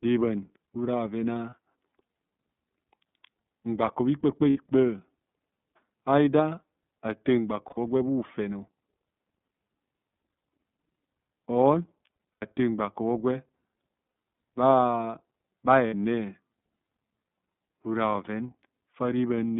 Rebhan ora mgbakobho ikpakpaikpa ida ate mgbakobho gwe bhufen or ate mgbakobhogwe bha hene ora bhoven fa re bhan